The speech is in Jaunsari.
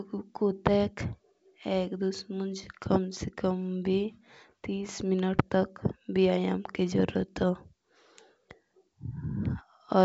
कुट्टेक टीश से चालीस मिनट लग वियायम की जरूरी होन। या